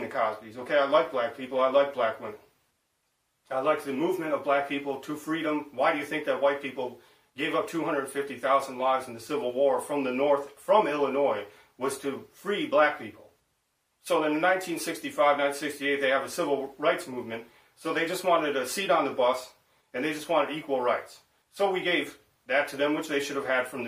the Cosbys. Okay, I like black people. I like black women. I like the movement of black people to freedom. Why do you think that white people gave up 250,000 lives in the Civil War from the North, from Illinois, was to free black people. So in 1965, 1968, they have a civil rights movement. So they just wanted a seat on the bus, and they just wanted equal rights. So we gave that to them, which they should have had from the